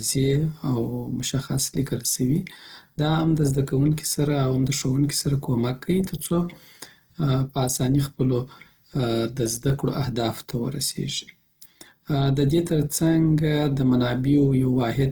واضی او مشخص لیکل سوی یی داهم د زده کونکی سره او هم دښوونکی سره کومک کیی ترڅو په اسانی خپلو د زده کړو اهدافوته ورسیږی ددی ترڅنګ د منابع وو یو واهده